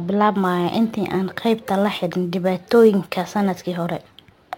bilaabmaya intii aan qeybta la xiriin dhibaatooyinka sannadkii hore.